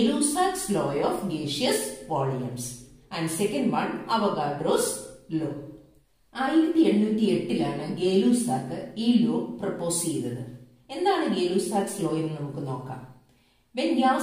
ഗേലൂസാക്സ് law of gaseous volumes and second one Avogadro's law ആയിരത്തി എണ്ണൂറ്റി എട്ടിലാണ് ഗേലൂസാക്ക് ഈ ലോ പ്രപ്പോസ് ചെയ്തത് എന്താണ് ഗേലൂസാക്സ് ലോ എന്ന് നമുക്ക് നോക്കാം വെൻ